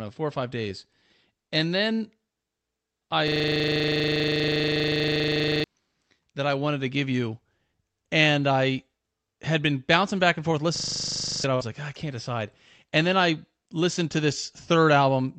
know four or five days, and then I that I wanted to give you, and I had been bouncing back and forth listening that I was like ah, I can't decide, and then I listened to this third album